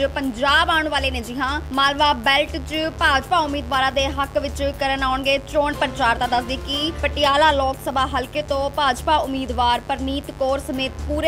ਪੰਜਾਬ ਆਉਣ ਵਾਲੇ ਨੇ ਜੀ ਹਾਂ ਮਾਲਵਾ ਬੈਲਟ 'ਚ ਭਾਜਪਾ ਉਮੀਦਵਾਰਾਂ ਦੇ ਹੱਕ ਵਿੱਚ ਕਰਨ ਆਉਣਗੇ ਚੋਣ ਪ੍ਰਚਾਰ ਦਾ ਦੱਸਦੀ ਕਿ ਪਟਿਆਲਾ ਲੋਕ ਸਭਾ ਹਲਕੇ ਤੋਂ ਭਾਜਪਾ ਉਮੀਦਵਾਰ ਪਰਨੀਤ ਕੌਰ ਸਮੇਤ ਪੂਰੇ